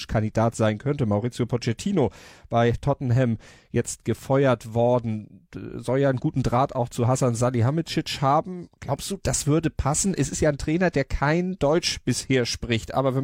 Wunschkandidat sein könnte. Maurizio Pochettino bei Tottenham jetzt gefeuert worden, soll ja einen guten Draht auch zu Hassan Salihamidzic haben. Glaubst du, das würde passen? Es ist ja ein Trainer, der kein Deutsch bisher spricht, aber wenn